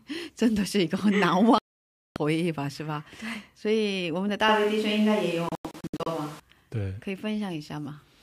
真的是一个很难忘回忆吧，是吧？对，所以我们的大卫弟兄应该也有很多吧？对，可以分享一下吗？